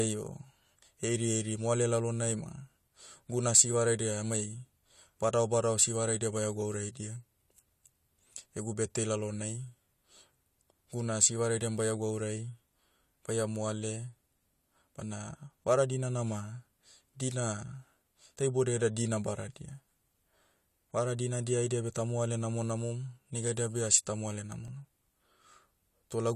o, heiri heiri moale lalonai ma, guna sivaraidia amai, badao badao sivaraidia baia gwauraidia, egu birthday lalonai. Guna sivaraidiam baia gwaurai, baia moale, bana, vara dinana ma, dina, ta iboudai eda dina badadia. Vara dinadia haida beh tamoale namonamom, negaidia beh asita moale namona. Toh lagu